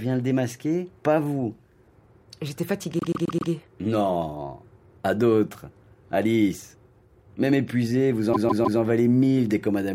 à le démasquer, pas vous. J'étais fatigué. Non, à d'autres. Alice, même épuisée, vous en valez mille dès que Madame